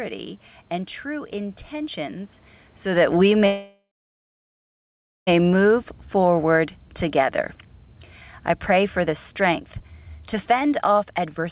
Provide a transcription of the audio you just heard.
and true intentions so that we may move forward together. I pray for the strength to fend off adversity